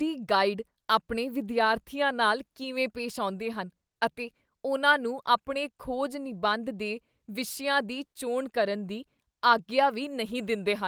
Guide ਆਪਣੇ ਵਿਦਿਆਰਥੀਆਂ ਨਾਲ ਕਿਵੇਂ ਪੇਸ਼ ਆਉਂਦੇਹਨ ਅਤੇ ਉਨ੍ਹਾਂ ਨੂੰ ਆਪਣੇ ਖੋਜ ਨਿਬੰਧ ਦੇ ਵਿਸ਼ਿਆਂ ਦੀ ਚੋਣ ਕਰਨ ਦੀ ਆਗਿਆ ਵੀ ਨਹੀਂ ਦਿੰਦੇਹਨ।